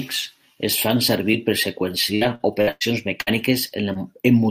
es fan servir per seqüenciar operacions mecàniques en